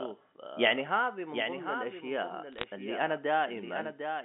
شوف آه، يعني هذه من ضمن الاشياء اللي انا دائما